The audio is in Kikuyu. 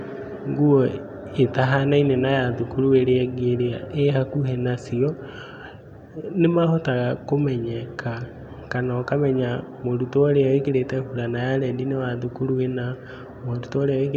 nguo itahanaine na ya thukuru ĩrĩa ĩngĩ ĩ hakuhĩ nacio. Nimahotekaga kũmenyeka kana ũkamenya, mũrũtwo ũrĩa wĩkĩrĩte burana ya rendi nĩ wathukura ũna, mũrutwo ũria